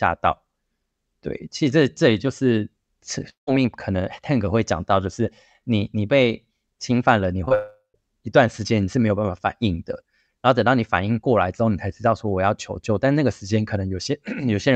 吓到。对，其实这这里就是面可能 Tank 会讲到，就是你你被侵犯了，你会一段时间你是没有办法反应的，然后等到你反应过来之后，你才知道说我要求救，但那个时间可能有些 有些